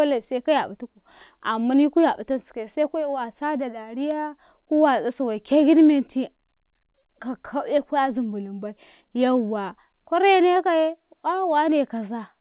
dole seka yaƃattiko ammani kuyaƃatansikaye suke wasa da dariya ko watsasi waike giɗmenti ka ka ehkuya a zumbulumbai yawwa kurene kaye ah wane kaza